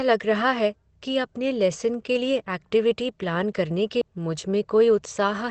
लग रहा है कि अपने लेसन के लिए ऐक्टिविटी प्लान करने के मुझ में कोई उत्साह